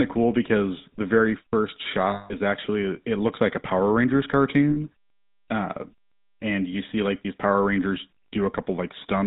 of cool because the very first shot is actually it looks like a Power Rangers cartoon, uh, and you see like these Power Rangers do a couple like stunts,